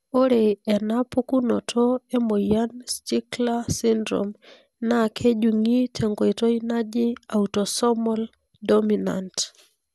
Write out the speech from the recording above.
ore ena pukunoto emoyian Stickler syndrome na kejungi tenkoitoi naji autosomal dominant.